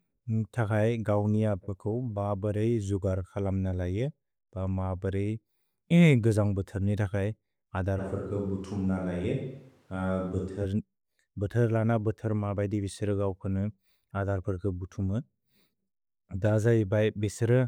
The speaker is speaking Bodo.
त क्सय् गौनिअ बको, ब बरेइ जुगर्खलम् न लैए, ब म बरेइ ए गिजन्ग् बतर्नि त क्सय् अदर्फेर्क बुतुम् न लैए, बतर् लन, बतर् म बैदे विसेर गौकने अदर्फेर्क बुतुम्। द जय् बए विसेर,